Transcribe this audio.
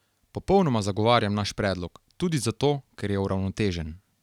Popolnoma zagovarjam naš predlog, tudi zato, ker je uravnotežen.